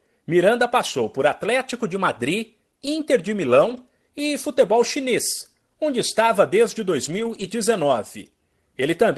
Miranda passou por Atlético de Madrid, Inter de Milão e futebol chinês, onde estava desde 2019. Ele também